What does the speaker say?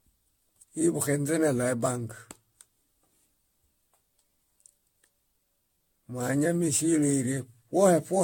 íi buxenźe neɭo ebãk. Moañameĵelo íre ṗohe ṗohe